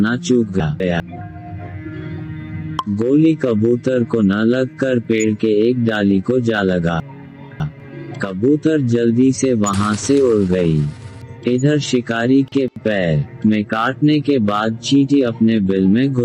चूक गया गोली कबूतर को न लगकर पेड़ के एक डाली को जा लगा कबूतर जल्दी से वहां से उड़ गई इधर शिकारी के पैर में काटने के बाद चीटी अपने बिल में